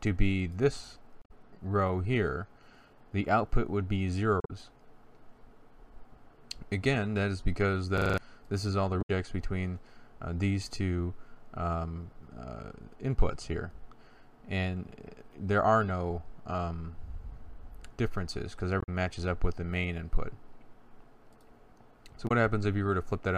to be this row here, the output would be zero rows. Again, that is because that this is all the rejects between uh, these two um, uh, inputs here. And there are no um, differences because everything matches up with the main input. So what happens if you were to flip that